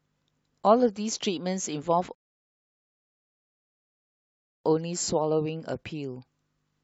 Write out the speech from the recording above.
all of these treatments involve only swallowing a pill